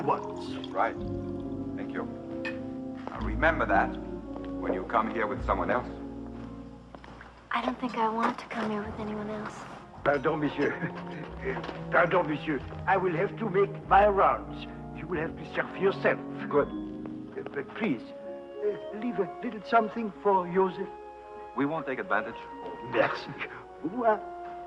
ones. Right. Thank you. Remember that when you come here with someone else. I don't think I want to come here with anyone else. Pardon, monsieur. Pardon, monsieur. I will have to make my rounds. You will have to serve yourself. Good. Uh, but please, uh, leave a little something for Joseph. We won't take advantage. merci. Au revoir.